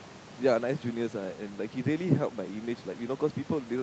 ya nice juniors lah and like he really help my image like you know cause people really